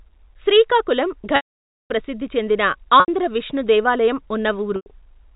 శ్రీకాకుళం ప్రసిద్ధి చెందిన ఆంధ్ర విష్ణు దేవాలయం ఉన్నవూరు.